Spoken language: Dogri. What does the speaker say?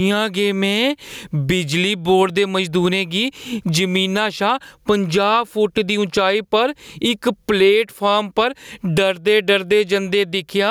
जि'यां गै में बिजली बोर्ड दे मजदूरें गी जमीना शा पंजाह् फुट्ट दी उचाई पर इक प्लेटफार्म पर डरदे-डरदे जंदे दिक्खेआ